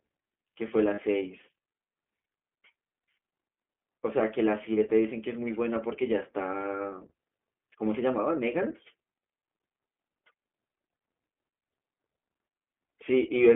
que fue la 6. O sea, que la 7 dicen que es muy buena porque ya está, ¿cómo se llamaba? ¿Negan? Sí, y